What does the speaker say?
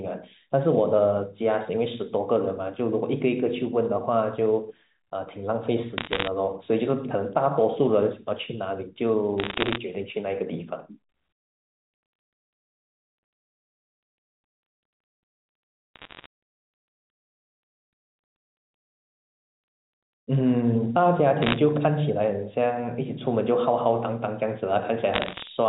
啊。但是我的家是因为十多个人嘛，就如果一个一个去问的话，就呃挺浪费时间的咯。所以就是可能大多数人想要去哪里就，就会决定去那个地方。嗯，大家庭就看起来很像一起出门就浩浩荡荡这样子啦，看起来很帅